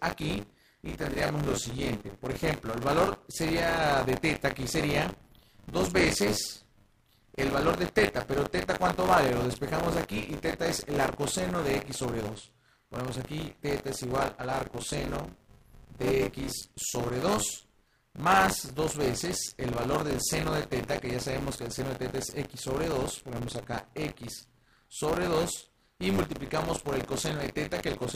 aquí y tendríamos lo siguiente. Por ejemplo, el valor sería de teta, aquí sería dos veces el valor de teta, pero teta cuánto vale? Lo despejamos aquí y teta es el arcoseno de x sobre 2. Ponemos aquí teta es igual al arcoseno de x sobre 2 más dos veces el valor del seno de teta, que ya sabemos que el seno de teta es x sobre 2, ponemos acá x sobre 2, y multiplicamos por el coseno de teta, que el coseno